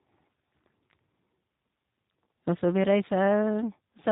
Og så vi reiser